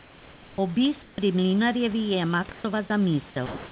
Obisk pri Mlinarjevi je Maksova zamisel.